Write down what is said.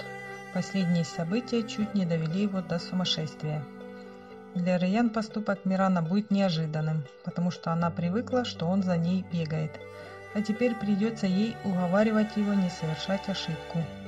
Последние события чуть не довели его до сумасшествия. Для Раян поступок Мирана будет неожиданным, потому что она привыкла, что он за ней бегает. А теперь придется ей уговаривать его не совершать ошибку.